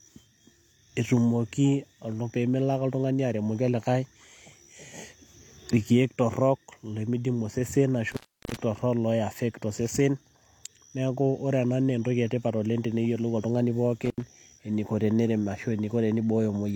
pee melo ake arem iltorok limidimu osesen ashu lo affect osesen lo tung'ani.